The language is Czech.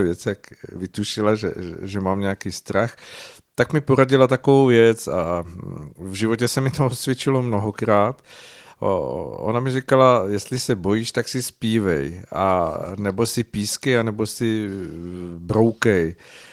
věci, jak vytušila, že, že mám nějaký strach, tak mi poradila takovou věc a mm, v životě se mi to osvědčilo mnohokrát. Ona mi říkala, jestli se bojíš, tak si zpívej, a nebo si pískej, a nebo si broukej.